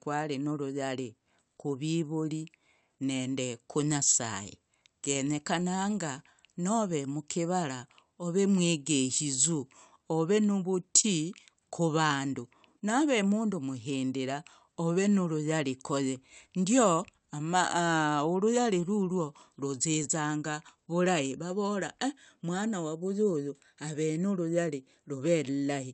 kwari nuruyari kuvivuri nende kunyasaye gekenyekananga november mkivara ove mwegehizu ove nuvuti kuvandu nave mundu mhindira ove nuruyari koye ndioamaa uruyari rurwo ruzizanga vurahi vavora aih mwana wavuyu avenuruyari ruvellahi